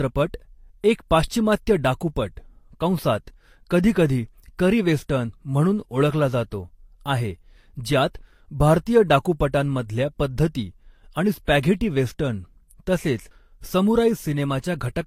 चित्रपट एक पाश्चिमात्य डाकूपट कंसात कधीकधी करी वेस्टर्न म्हणून ओळखला जातो आहे, ज्यात भारतीय डाकूपटांमधल्या पद्धती आणि स्पॅघेटी वेस्टर्न तसेच समुराई सिनेमाच्या